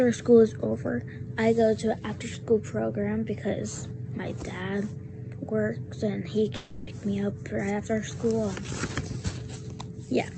school is over, I go to an after school program because my dad works and he pick me up right after school. Yeah.